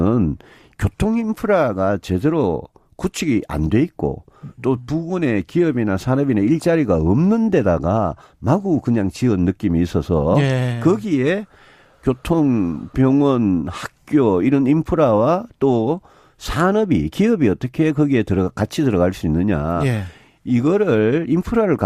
교통 인프라가 제대로 구축이 안 돼 있고 또 부근에 기업이나 산업이나 일자리가 없는 데다가 마구 그냥 지은 느낌이 있어서 예. 거기에 교통, 병원, 학교 이런 인프라와 또 산업이 기업이 어떻게 거기에 들어가 같이 들어갈 수 있느냐. 예. 이거를 인프라를